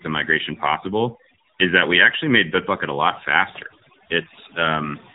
the migration possible, is that we actually made Bitbucket a lot faster. It's um,